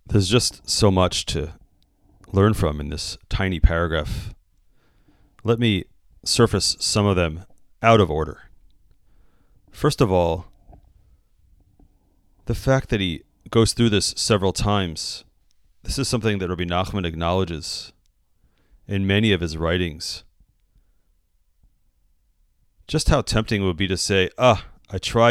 There's just so much to learn from in this tiny paragraph. Let me surface some of them out of order. First of all, the fact that he goes through this several times, this is something that Rabbi Nachman acknowledges in many of his writings. Just how tempting it would be to say, ah, I tried